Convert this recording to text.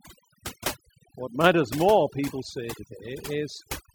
What matters more, people say today, is